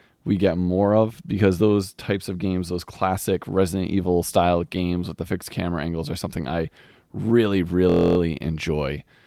we get more of because those types of games, those classic Resident Evil style games with the fixed camera angles, are something I really, really enjoy.